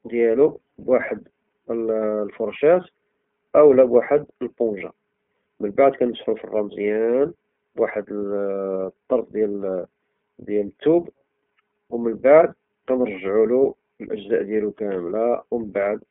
ديالو بواحد الفرشاة أو بونجا من بعد كنمسحو الفران مزيان بواحد الطرف ديال الثوب ناشف ومن بعد كنرجعولو الأجزاء ديالو كاملة ومن بعد